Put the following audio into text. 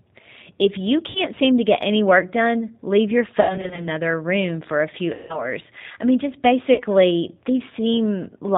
If you can't seem to get any work done, leave your phone in another room for a few hours. I mean, just basically, these seem